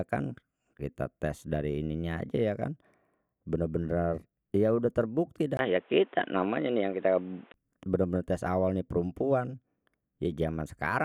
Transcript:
kan kita tes dari ininya aja ya kan bener-bener dia udah terbukti dah ya kita namanya nih yang kita bener-bener tes awalnya perempuan ya jaman sekarang